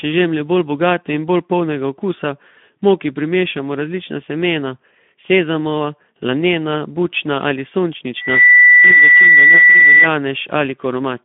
žemlje bolj bogate in bolj polnega okusa, moki primešamo različna semena, sezamova, lanena, bučna ali sončnična, in začimbe, na primer janež ali koromač.